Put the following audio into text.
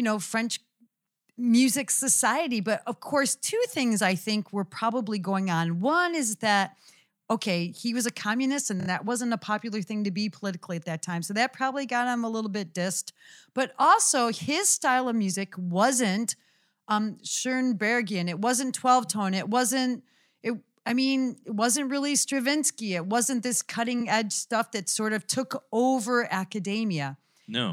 know, French music society. But of course, two things I think were probably going on. One is that okay, he was a communist and that wasn't a popular thing to be politically at that time. So that probably got him a little bit dissed. But also, his style of music wasn't um, Schoenbergian, it wasn't 12 tone, it wasn't, it, I mean, it wasn't really Stravinsky. It wasn't this cutting edge stuff that sort of took over academia. No.